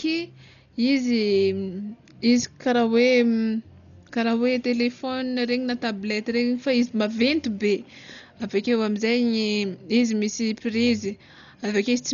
izy izy kara hoe kara hoe telefôna reny na tablety regny fa izy maventy be, aveke amizay izy misy prizy, aveke izy tsy